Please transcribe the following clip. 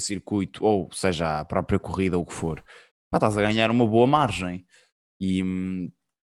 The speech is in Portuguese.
circuito, ou seja, a própria corrida ou o que for, pá, estás a ganhar uma boa margem e hum,